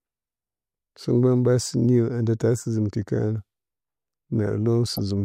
sɨ mban hɨn ɓa dɨ niyə an nda ta sɨ zɨn ti karə na hɨlɨ rən sɨ